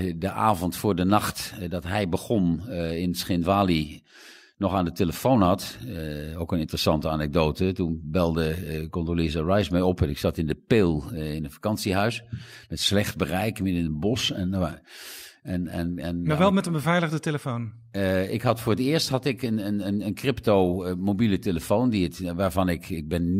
de avond voor de nacht eh, dat hij begon eh, in Schindwali nog aan de telefoon had. Eh, ook een interessante anekdote. Toen belde uh, Condoleezza Rice mij op en ik zat in de pil eh, in een vakantiehuis. Met slecht bereik, midden in het bos. En, nou, en, en, en, maar wel met een beveiligde telefoon? ik had voor het eerst had ik een, een, een crypto mobiele telefoon, die het, waarvan ik, ik ben